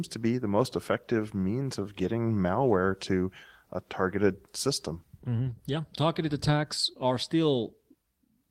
to be the most effective means of getting malware to a targeted system. Mm-hmm. Yeah, targeted attacks are still